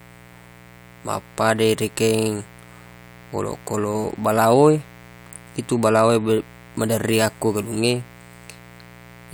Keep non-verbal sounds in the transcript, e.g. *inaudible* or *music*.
mappada rekeng olokoloq balao we itu balao we maderri akko galungnge *hesitation*